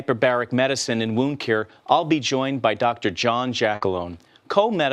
hyperbaric medicine and wound care, I'll be joined by Dr. John Giacalone, co medical